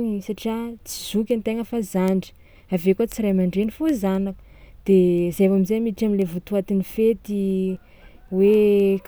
satria tsy zoky an-tegna fa zandry avy eo koa tsy ray aman-dreny fô zanaka de zay am'zay miditry am'le votoatin'le fety hoe